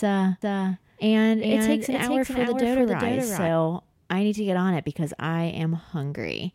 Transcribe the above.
pizza. And it takes an hour for the dough to rise. So I need to get on it because I am hungry.